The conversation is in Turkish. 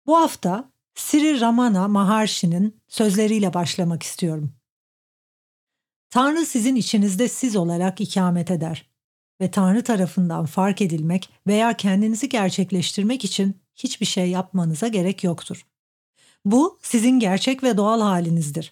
Bu hafta Sri Ramana Maharshi'nin sözleriyle başlamak istiyorum. Tanrı sizin içinizde siz olarak ikamet eder ve Tanrı tarafından fark edilmek veya kendinizi gerçekleştirmek için hiçbir şey yapmanıza gerek yoktur. Bu sizin gerçek ve doğal halinizdir.